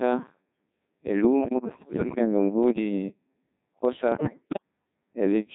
e lumo min godi kosam e liɗɗi